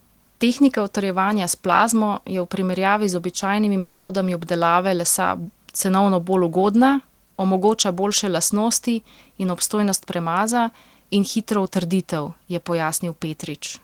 Tehnika utrjevanja s plazmo je v primerjavi z običajnimi metodami obdelave lesa cenovno bolj ugodna, omogoča boljše lastnosti in obstojnost premaza in hitro utrditev, je pojasnil Petrič.